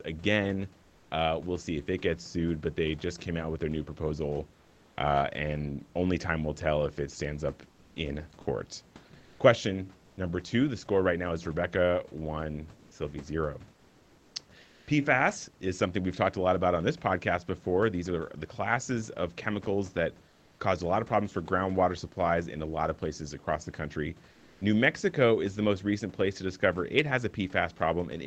again. Uh, we'll see if it gets sued, but they just came out with their new proposal uh, and only time will tell if it stands up in court. Question number two the score right now is Rebecca one, Sylvia zero. PFAS is something we've talked a lot about on this podcast before. These are the classes of chemicals that caused a lot of problems for groundwater supplies in a lot of places across the country. New Mexico is the most recent place to discover it has a PFAS problem and